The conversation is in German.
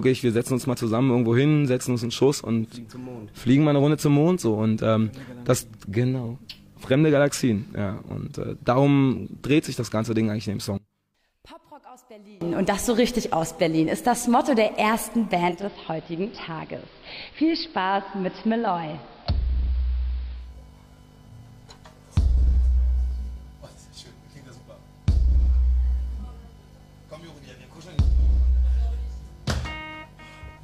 wirklich, wir setzen uns mal zusammen irgendwo hin, setzen uns einen Schuss und fliegen, fliegen mal eine Runde zum Mond. So. Und ähm, genau. das, genau. Fremde Galaxien, ja. Und äh, darum dreht sich das ganze Ding eigentlich in dem Song. Poprock aus Berlin und das so richtig aus Berlin ist das Motto der ersten Band des heutigen Tages. Viel Spaß mit Meloy.